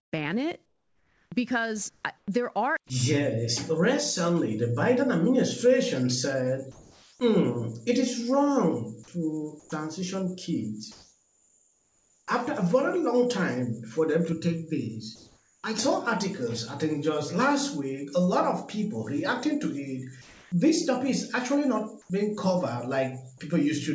ban it because uh, there are. Yes. Recently, the Biden administration said mm, it is wrong to transition kids. After a very long time for them to take this, I saw articles, I think just last week, a lot of people reacting to it this topic is actually not being covered like people used to